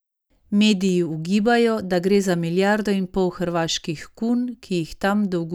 Mediji ugibajo, da gre za milijardo in pol hrvaških kun, ki jih tam